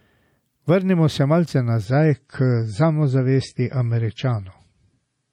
Vrnimo se malce nazaj k samozavesti Američanov.